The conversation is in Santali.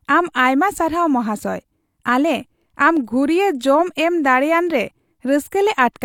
ᱟᱢ ᱟᱭᱢᱟ ᱥᱟᱨᱦᱟᱣ , ᱢᱟᱦᱟᱥᱚᱭ ᱾ ᱟᱞᱮ ᱟᱢ ᱜᱷᱩᱨᱤᱭᱟᱹ ᱡᱚᱢ ᱮᱢ ᱫᱟᱲᱮᱭᱟᱱ ᱨᱮ ᱨᱟᱹᱥᱠᱟᱹᱞᱮ